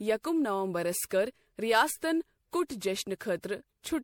یکم نومبرس کٔر ریاستن کُٹ جشنہٕ خٲطرٕ چھُٹی